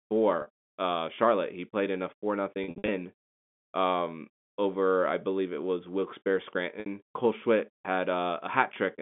for uh, Charlotte. He played in a four nothing win um, over, I believe it was Wilkes-Barre Scranton. Cole Schwindt had uh, a hat trick